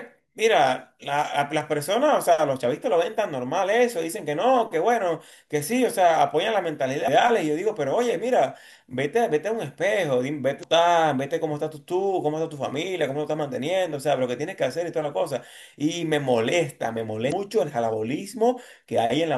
mira, la- a- las personas, o sea, los chavistas lo ven tan normal eso, dicen que no, que bueno, que sí, o sea, apoyan la mentalidad, ideales, y yo digo, pero oye, mira, vete, vete a un espejo, dim- vete, estás, vete cómo estás tú, tú, cómo está tu familia, cómo lo estás manteniendo, o sea, lo que tienes que hacer y toda la cosa. Y me molesta, me molesta mucho el jalabolismo que hay en la